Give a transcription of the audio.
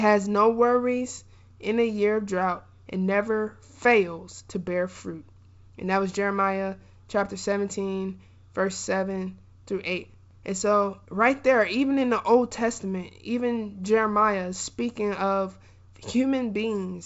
has no worries in a year of drought and never fails to bear fruit. And that was Jeremiah chapter 17, verse 7 through 8. And so, right there, even in the Old Testament, even Jeremiah speaking of human beings